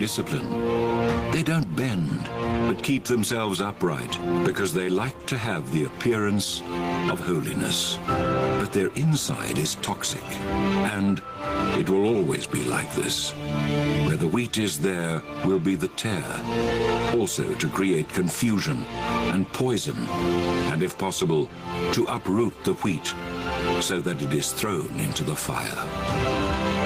discipline. They don't bend, but keep themselves upright because they like to have the appearance of holiness. But their inside is toxic, and it will always be like this. Where the wheat is there will be the tare, also to create confusion and poison, and if possible, to uproot the wheat so that it is thrown into the fire.